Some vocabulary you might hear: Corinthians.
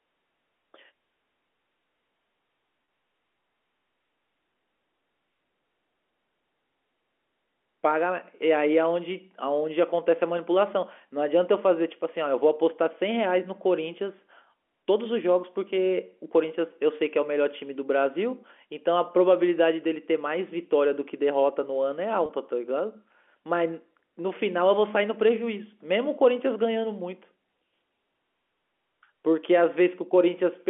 Paga, e aí é onde, aonde acontece a manipulação. Não adianta eu fazer tipo assim, ó, eu vou apostar 100 reais no Corinthians todos os jogos, porque o Corinthians eu sei que é o melhor time do Brasil, então a probabilidade dele ter mais vitória do que derrota no ano é alta, tá ligado? Mas no final eu vou sair no prejuízo, mesmo o Corinthians ganhando muito, porque às vezes que o Corinthians